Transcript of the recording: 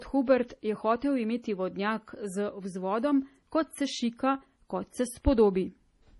Hubert, je hotel imet vodnjak z vzvodom, kot se šika, kot se spodobi.